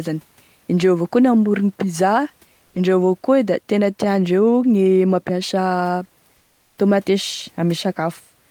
indreo avao koa namorogny pizza, indreo avao koa da tena tiandreo gne mampiasa tomateshy ame sakafo,